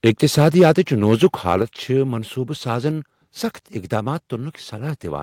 اقتصادِیاتٕچ نوزٗک حالت چھِ منصوبہٕ سازن سخت اقدامات تلنک صلاح دوان۔